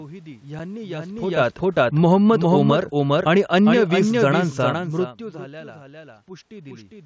तौहिदी ह्यांनी ह्या स्फोटात मोहम्मद ओमर आणि अन्य वीस जणांचा मृत्यू झाल्याला पुष्टी दिली.